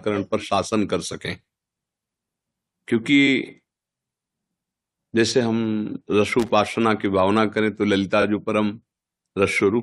पर शासन कर सकें क्योंकि जैसे हम रसोपासना की भावना करें तो ललिता जो परम रसस्वरूप